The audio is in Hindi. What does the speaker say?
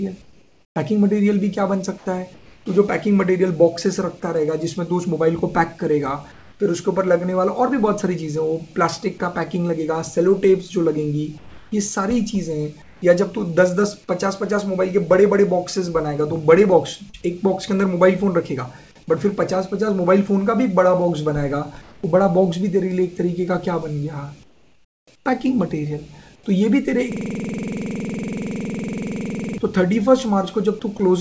पैकिंग मटेरियल भी क्या बन सकता है तो जो पैकिंग मटेरियल बॉक्सेस रखता रहेगा जिसमें तो उस मोबाइल को पैक करेगा फिर उसके ऊपर लगने वाला और भी बहुत सारी चीज़ें वो प्लास्टिक का पैकिंग लगेगा सेलो टेप्स जो लगेंगी ये सारी चीज़ें या जब तू दस दस पचास पचास मोबाइल के बड़े बड़े बॉक्सेस बनाएगा तो बड़े बॉक्स एक बॉक्स के अंदर मोबाइल फ़ोन रखेगा बट फिर पचास पचास मोबाइल फ़ोन का भी एक बड़ा बॉक्स बनाएगा वो बड़ा बॉक्स भी तेरे लिए एक तरीके का क्या बन गया पैकिंग मटेरियल तो ये भी तेरे एक तो थर्टी फर्स्ट मार्च को जब तू क्लोजिंग